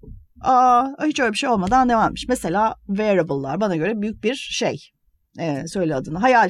Aa, hiç öyle bir şey olmadan devammış. Mesela variable'lar bana göre büyük bir şey. E, söyle adını. Hayal